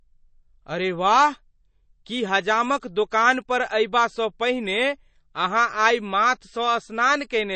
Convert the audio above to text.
अरे वाह! की हजामक दोकान पर अयबासँ पहिने अहाँ आइ माथसँ स्नान कयने